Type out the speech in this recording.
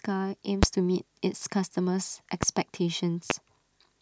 aims to meet its customers' expectations